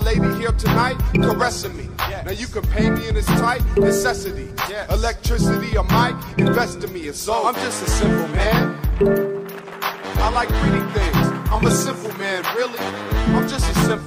lady here tonight, caressing me. Now you can pay me in this tight necessity. Electricity, a mic, invest in me, and so I'm just a simple man. I like pretty things. I'm a simple man, really. I'm just a simple